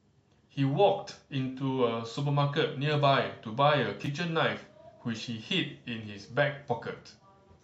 he walked into a supermarket nearby to buy a kitchen knife which he hid in his back pocket